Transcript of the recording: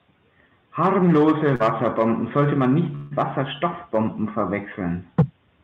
Harmlose Wasserbomben sollte man nicht Wasserstoffbomben verwechseln.